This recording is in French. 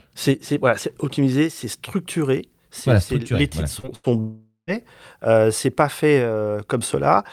C'est voilà, optimiser, c'est structuré, les titres sont, sont, faits, c'est pas fait comme cela.